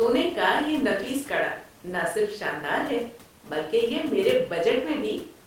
سونے کا یہ نفیس کڑا نہ صرف شاندار ہے بلکہ یہ میرے بجٹ میں بھی